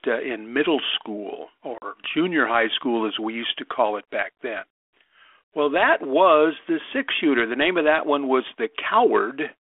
uh, in middle school or junior high school, as we used to call it back then. Well, that was the six shooter. The name of that one was The Coward,